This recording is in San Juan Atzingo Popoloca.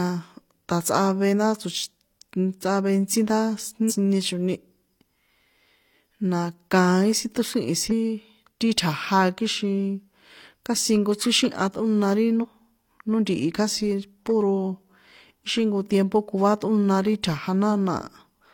ndá hasta tsꞌave. Tsꞌave intsi ndá jina sinie choni, na kaín ṭóxríhi̱n ti tja̱ja̱ a kixin casi nkochríxínha ṭꞌóna ri nó ntihi casi puro xí nko tiempo koá ṭꞌóna ri tjaja nána,